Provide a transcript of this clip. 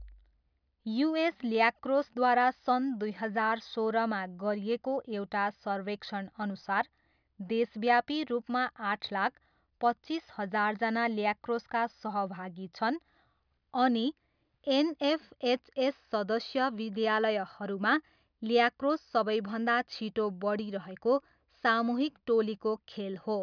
US ल्याक्रोसद्वारा सन् दुई हजार सोह्रमा गरिएको एउटा सर्वेक्षणअनुसार देशव्यापी रूपमा आठ लाख पच्चिस हजारजना ल्याक्रोसका सहभागी छन् अनि एनएफएचएस सदस्य विद्यालयहरूमा ल्याक्रोस सबैभन्दा छिटो बढिरहेको सामूहिक टोलीको खेल हो।